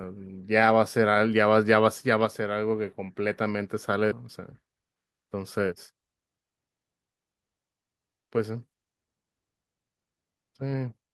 ya va a ser, al- ya va, ya va, ya va a ser algo que completamente sale ¿no? O sea, entonces, pues sí, sí,